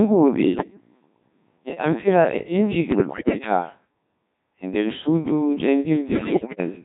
jangoowoɓe a amfira e inji kalkuletaa, e nde suudu janngirde limmgal.